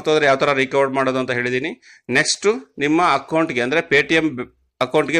ಮರ್ತೋದ್ರೆ ಯಾವ ಥರ ರಿಕವರ್ ಮಾಡೋದು ಅಂತ ಹೇಳಿದ್ದೀನಿ ನೆಕ್ಸ್ಟ್ ನಿಮ್ಮ ಅಕೌಂಟ್ಗೆ ಅಂದರೆ ಪೇಟಿಎಂ ಅಕೌಂಟ್ಗೆ